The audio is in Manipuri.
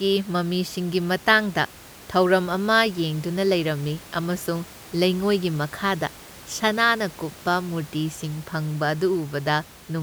ꯃꯝꯃꯤꯁꯤꯡꯒꯤ ꯃꯇꯥꯡꯗ ꯊꯧꯔꯝ ꯑꯃ ꯌꯦꯡꯗꯨꯅ ꯂꯩꯔꯝꯃꯤ ꯑꯃꯁꯨꯡ ꯂꯩꯉꯣꯏꯒꯤ ꯃꯈꯥꯗ ꯁꯅꯥꯅ ꯀꯨꯞꯄ ꯃꯨꯔꯇꯤꯁꯤꯡ ꯐꯪꯕ ꯑꯗꯨ ꯎꯕꯗ